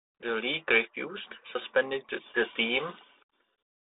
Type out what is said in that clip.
The league refused, suspended the team